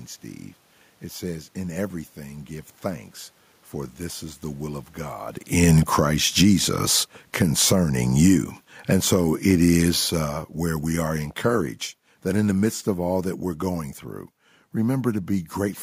Steve. It says, In everything give thanks, for this is the will of God in Christ Jesus concerning you. And so it is uh, where we are encouraged that in the midst of all that we're going through, remember to be